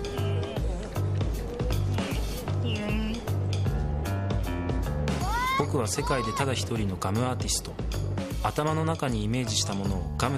は世界でただ一人のガムアーティスト頭の中にイメージしたものをガム